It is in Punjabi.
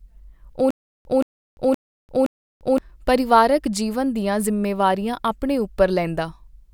ਉਹਨੂੰ ਪਰਿਵਾਰਕ ਜੀਵਨ ਦੀਆਂ ਜ਼ਿੰਮੇਵਾਰੀਆਂ ਆਪਣੇ ਉੱਪਰ ਲੈਂਦਾ.